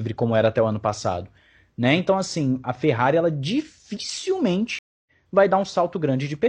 como era até o ano passado. Né? Então, assim, a Ferrari ela dificilmente vai dar um salto grande de